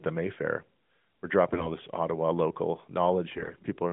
the Mayfair. We're dropping all this Ottawa local knowledge here. People are